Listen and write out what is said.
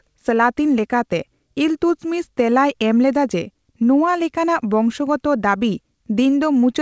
ᱞᱮᱠᱟᱛᱮ, ᱤᱞᱛᱩᱛᱢᱤᱥ ᱛᱮᱞᱟᱭ ᱮᱢ ᱞᱮᱫᱟ ᱡᱮ ᱱᱚᱣᱟ ᱞᱮᱠᱟᱱᱟᱜ ᱵᱚᱝᱥᱚ ᱜᱚᱛᱚ ᱫᱟᱹᱵᱤ ᱫᱤᱱ ᱫᱚ ᱢᱩᱪᱟᱹᱫᱚᱜ